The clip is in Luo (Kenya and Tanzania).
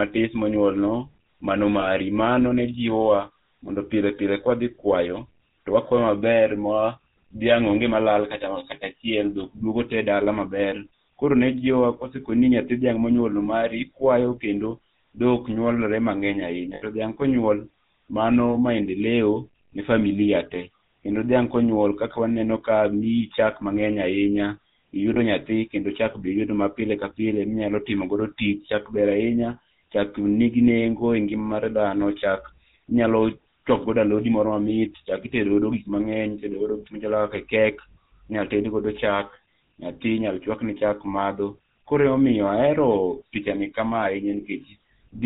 matis monyuolno mano mari, mano ne jiwowa mondo pilepile ka wathi kwayo to wakuayo maber moa thiang' onge' ma lal kata achiel dhok duogo te dala maber, koro ne jiwowa kose ko no nyathi thiang' monyuolno mari ikwayo kendo thok nyuolore mange'ny ahinya, to thiang' konyuol mano maendeleo ne familia te kendo thiang' konyual koka waneno kaka miyi chak mange'ny ahinya, iyudo nyathi kendo chak be iyudo ma pile ka pile minyalo timogodo tich, chak ber ahinya, chak nigi nengo' e ngi'ma mar thano, chak inyalo chuako godo alodi moro mamit, chak itedo godo gik mange'ny, itedogodo gik machalo kika cake inyalo tednigodo chak, nyathi inyalo chwakne chak matho, koro ema omiyo ahero pichani kamae ahinya nikech